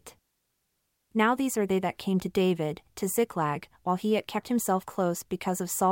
Now these are they that came to David, to Ziklag, while he yet kept himself close because of Saul